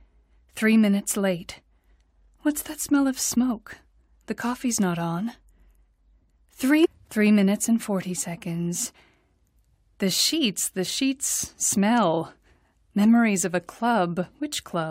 3 minutes late. What's that smell of smoke? The coffee's not on. 3 3 minutes and 40 seconds. The sheets, the sheets smell. Memories of a club. Which club?